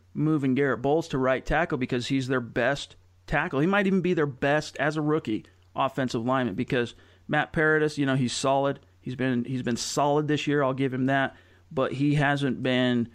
moving Garett Bolles to right tackle because he's their best tackle. He might even be their best as a rookie offensive lineman because Matt Paradis, you know, he's solid. He's been he's been solid this year. I'll give him that, but he hasn't been